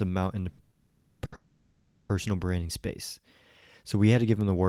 amount in the personal branding space. So we had to give him the word